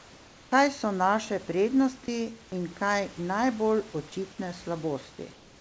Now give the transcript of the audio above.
Kaj so naše prednosti in kaj najbolj očitne slabosti?